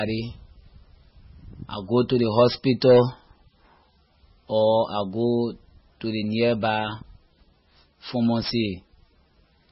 body I go to ley hospital or I go to ley nearby pharmacy